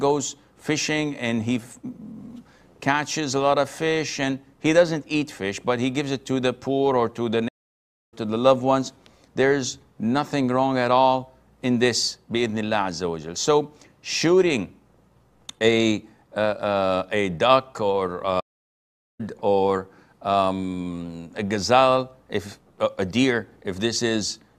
goes fishing and he catches a lot of fish and he doesn't eat fish, but he gives it to the poor or to the to the loved ones. There's nothing wrong at all in this, bi'idhnillah So shooting a, uh, a duck or uh, or um, a gazelle, if, a deer, if this is